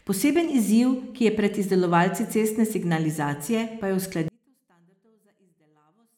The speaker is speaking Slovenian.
Poseben izziv, ki je pred izdelovalci cestne signalizacije pa je uskladitev standardov za izdelavo